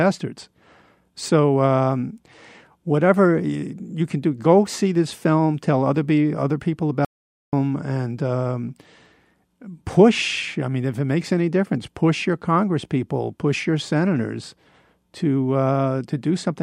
bastards. So, um, whatever you, can do, go see this film, tell other, be, other people about film, and um, push. I mean, if it makes any difference, push your congresspeople, push your senators to, uh, to do something